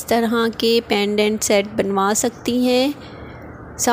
तरह के pendant set बनवा सकती हैं साथ